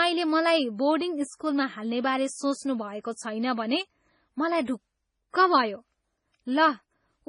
तपाईँले मलाई बोर्डिङ स्कुलमा हाल्नेबारे सोच्नुभएको छैन भने, मलाई ढुक्क भयो। ल,